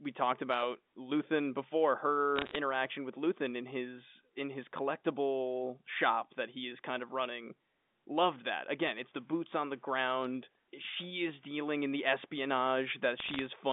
We talked about Luthen before her interaction with Luthen in his in his collectible shop that he is kind of running. Loved that. Again, it's the boots on the ground. She is dealing in the espionage that she is